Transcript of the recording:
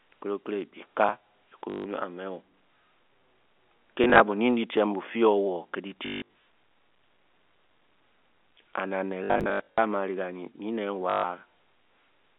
nkire-okere bika biku nwan me-o kena buuindidyene bufi-o wo ke dyidyme and a’néé ká muaring kanyi nen wa